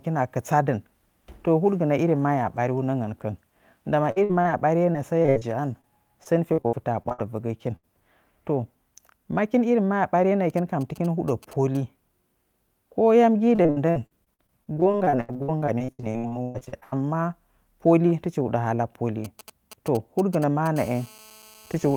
hɨkina hɨɗadɨn. To, huɗgɨnə mahyaa ɓariunəngən. Ndama irin bariye nəə hiya jaan sən feko tɨtə a bwandɨvəgəkin. To, makin mahyaa ɓariye nəə hɨkin kam tɨkin huɗə poli, to ko yam gii dɨ mɨndən, gongga nəə gongga hɨchi nii monwugachi. To, huɗgɨnə maa nəə tɨchi huɗə